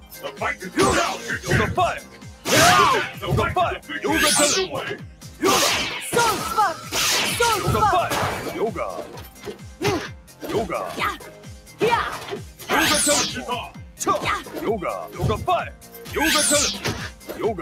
The fight is Yoga! Yoga fire! Yoga fire! Yoga fire! Yoga! Soul spark! Soul spark! Yoga! Yoga! Yoga telephone! Yoga! Yoga fire! Yoga telephone!